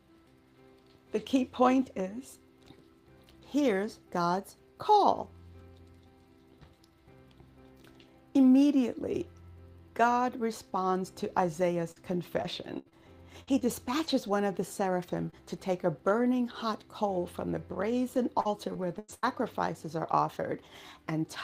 The key point is hears God's call. Immediately, God responds to Isaiah's confession. He dispatches one of the seraphim to take a burning hot coal from the brazen altar where the sacrifices are offered and